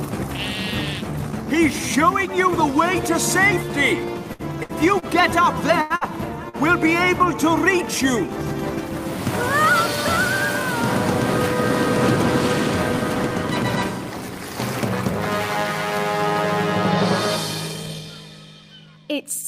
He's showing you the way to safety! If you get up there, we'll be able to reach you!